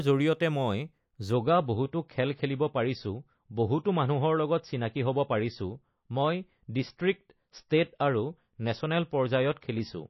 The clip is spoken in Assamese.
জড়িয়তে মই যোগা বহুতো খেল খেলিব পাৰিছোঁ বহুতো মানুহৰ লগত চিনাকী হ'ব পাৰিছোঁ মই ডিষ্ট্ৰিক্ট, ষ্টেট আৰু নেচনেল পৰ্যায়ত খেলিছোঁ।